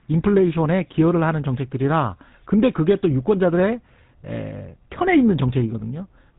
인플레이션에 기여를 하는 정책들이라 근데 그게 또 유권자들의 에, 편에 있는 정책이거든요.